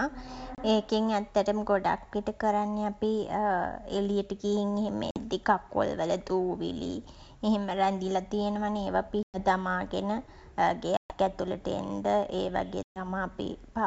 ඒකෙන් ඇත්තටම ගොඩක්විට කරන්නේ අපි එලියට ගිහින් එහෙම එද්දී කකුල්වල දූවිලි එහෙම රැඳිලා තියනවා නේ. ඒවා පිහ දමාගෙන ගෙයක් ඇතුළට එන්ඩ ඒ වගේ තමා අපි